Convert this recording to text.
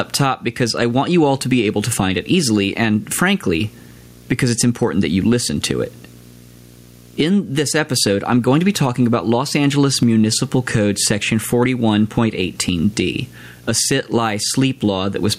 up top because I want you all to be able to find it easily, and frankly, because it's important that you listen to it. In this episode, I'm going to be talking about Los Angeles Municipal Code Section 41.18d, a sit lie sleep law that was